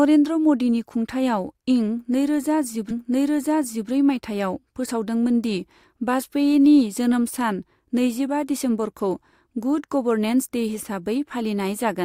नरेन्द्र मदीनि खुंथायाव इं नैरोजा जिब्रै मायथाइयाव फोसावदोंमोन दि वाजपेयीनि जोनोम सान, नैजिबा दिसेम्बरखौ गुद गबरनेन्स दे हिसाबै फालिनाय जागोन।